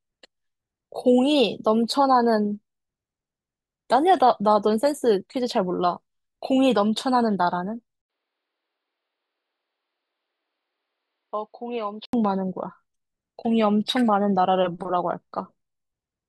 공이 넘쳐나는 아니야, 나, 나 넌센스 퀴즈 잘 몰라. 공이 넘쳐나는 나라는? 어, 공이 엄청 많은 거야. 공이 엄청 많은 나라를 뭐라고 할까?